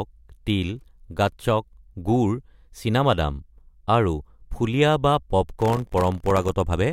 তিল, গাচ্চক, গুৰ, চীনা বাদাম আৰু ফুলিয়া বা পপকৰ্ণ পৰম্পৰাগতভাৱে